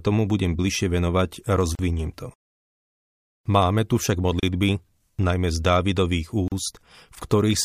tomu budem bližšie venovať a rozviním to. Máme tu však modlitby, najmä z Dávidových úst, v ktorých